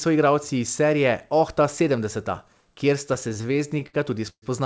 soigralci iz serije Oh, ta sedemdeseta, kjer sta se zvezdnika tudi